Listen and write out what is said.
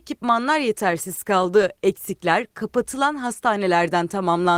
ekipmanlar yetersiz kaldı. Eksikler kapatılan hastanelerden tamamlandı.